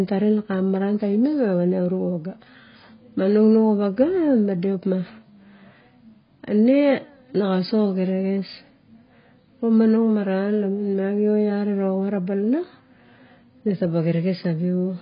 taren lok. Ka maran tawi mem, mono nau xa vaga evade opma me ne xao soxo a xerexes momonong maran, lamun yao yat erongat a balana etaba, etaba xerexe taveo,